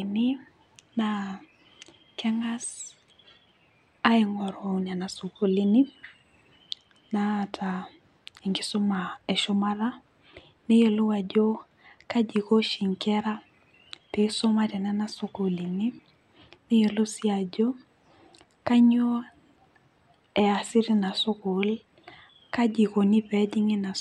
naa kengas aingoru nena sukuulini naata enkisuma eshumata neyiolou ajo kaji iko inkera pisuma tenena sukuulini ,neyiolou sii ajo kainyioo easi tinasukuul , kaji ikoni pejingi